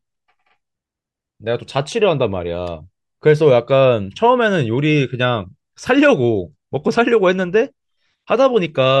내가 또 자취를 한단 말이야. 그래서 약간 처음에는 요리 그냥 살려고, 먹고 살려고 했는데 하다 보니까